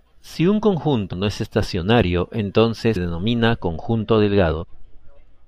Si un conjunto no es estacionario, entonces denomina conjunto delgado.